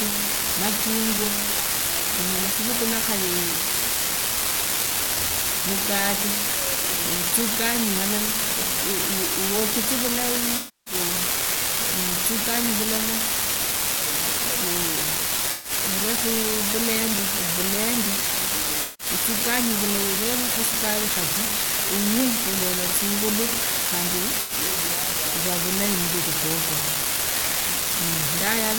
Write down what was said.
machungwa. unyalakhuvugula khari mukato. uzukhanye halala. wogize vulai. uzuganye vulala. urekhu vulenda uvulende uzukhanye vulai uremu kasukari khadi ungwi unyola zingulu uvavulai mbirigavugwo. mmh dayanyanza